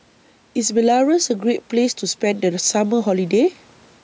IS Belarus A Great Place to spend The Summer Holiday